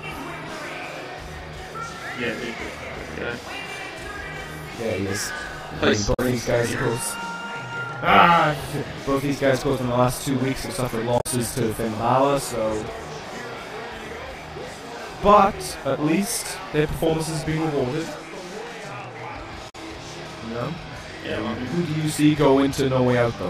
Yeah, he's good, good guy. Yeah, he is. I mean, both these guys, of course. Ah, both these guys, of course, in the last two weeks have suffered losses to Finn Balor, so. But at least their performances have been rewarded. You Yeah. Well, who do you see going to No Way Out though?